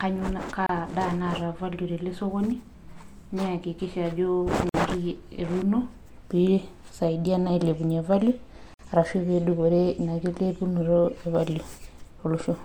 kaadaa naata valio tosokoni, neyakikisha ajo ina toki etuno pee isaidia naa ailepunye valio ashu isaidia naa adupore ina kilepunoto olosho.